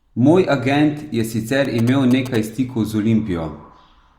Moj agent je sicer imel nekaj stikov z Olimpijo.